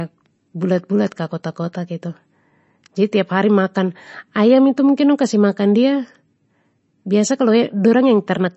bulat bulat kah kotak kotak gitu. Jadi tiap hari makan, ayam itu mungkin dong kasih makan dia, biasa kalo eh dorang yang ternak